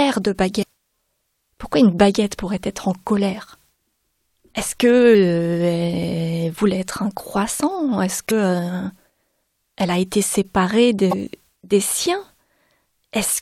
de baguette. Pourquoi une baguette pourrait être en colère Est-ce que euh, elle voulait être un croissant Est-ce que euh, elle a été séparée des siens Est-ce